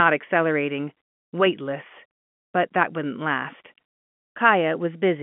not accelerating, weightless but that wouldn't last. Kiya was busy.